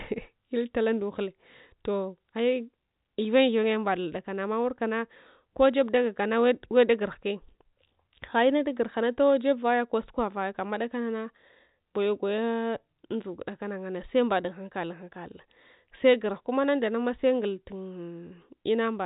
il tala ndughule toh ai gheuwengye gheuwen mbad kudakana amma wurisana kojeb dgakana wed wed agurhuke ha'inada gurhan atawo jebvayako sukogh vayaka amma kudakanana goyugoya ndzuk d’akanangane sembad’ unhankal unhankal ula segurh kuma nandananma sengul tun ina mbad’a